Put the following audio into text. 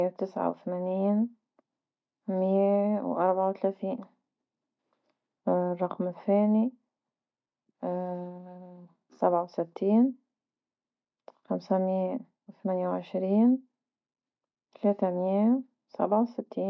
وتسعة وثمانين، مئة وأربعة وثلاثين، الرقم الثاني سبعة وستين خمسمائة وثمانية وعشرين ثلاثة مئة وسبعة وستين.